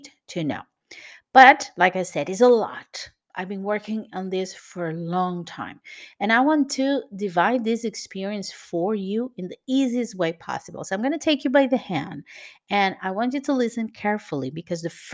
to know. But like I said, it's a lot. I've been working on this for a long time, and I want to divide this experience for you in the easiest way possible. So, I'm going to take you by the hand, and I want you to listen carefully because the